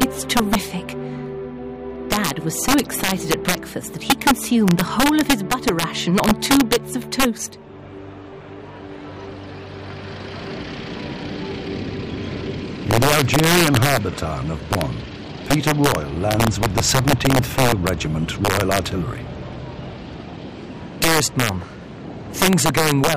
It's terrific. Dad was so excited at breakfast that he consumed the whole of his butter ration on two bits of toast. In the Algerian harbour town of Bône, Peter Royal lands with the 17th Field Regiment Royal Artillery. Dearest Mum, things are going well